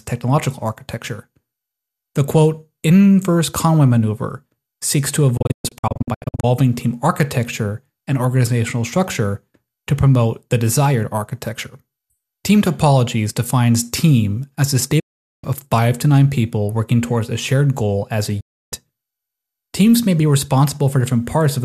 technological architecture. The quote, inverse Conway maneuver seeks to avoid this problem by evolving team architecture and organizational structure to promote the desired architecture. Team topologies defines team as a stable of five to nine people working towards a shared goal as a unit. Teams may be responsible for different parts of